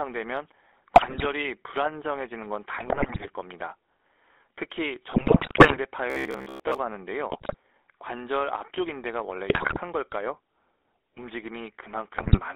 손상되면 관절이 불안정해지는 건 당연한 일일 겁니다. 특히 전방 십자인대 파열의 위험이 높다고 하는데요. 관절 앞쪽 인대가 원래 약한 걸까요? 움직임이 그만큼 많기